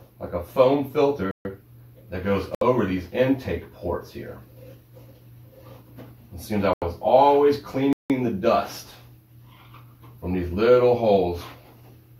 like a foam filter that goes over these intake ports here. It seems I was always cleaning the dust from these little holes,